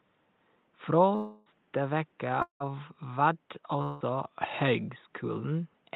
Frå neste veke vert altså høgskulen